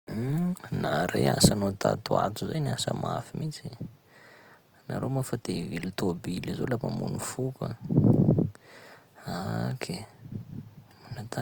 Umh, nare asanao tato ho ato zay niasa mafy mintsy, nareo moa fa te hivily tômbily zao la mamono fo koa, aah kai! Ma- nata